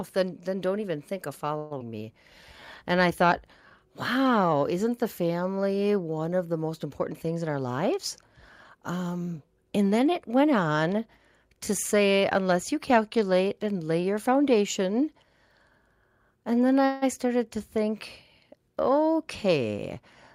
then then don't even think of following me. And I thought, wow, isn't the family one of the most important things in our lives? Um, and then it went on to say, unless you calculate and lay your foundation. And then I started to think, okay,